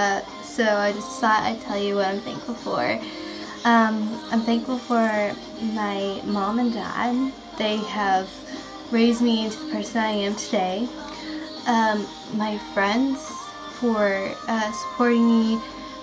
so I just thought I'd tell you what I'm thankful for. Um, I'm thankful for my mom and dad. They have raised me into the person I am today. Um, my friends for uh, supporting me